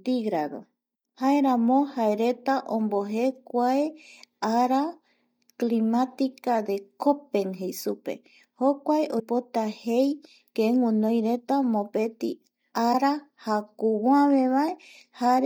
centígrado jaeramo jaereta ombojee kua ara climatica de copel jei supe jokua oipota jei que guinoireta mopeti ara jakuvoavevae jare